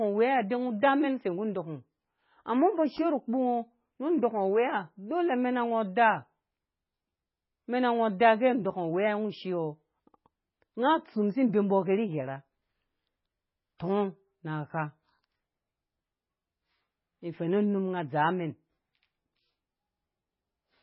ngu aweya de ngu daa amɛn se nggu undɔkungu amma ngɔ ba shin rhu kpungɔ nu ɔkungu aweya dde amɛna ngɔ daa mɛna ngɔ aa gɛ dɔkunguwea ngɔ shiɔ nga tsu mumsi bea mbɔ ghɛrhighera tɔɔna ghe ni fɛnu num nga dzaa mɛn.